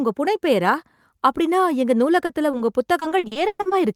உங்க புனைப் பெயரா, அப்படினா எங்க நூலகத்துல உங்க புத்தங்கள் ஏராளமா